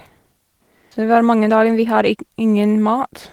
Så det var mange dagen vi har ik ingen mat.